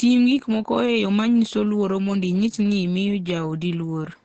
Tim gik moko e yo manyiso luor mondo inyis ni imiyo jaodi luor.